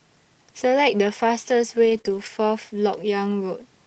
Select The fastest Way to Fourth Lok Yang Road